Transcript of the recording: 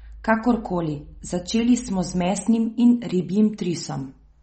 Kakorkoli, začeli smo z mesnim in ribjim trisom.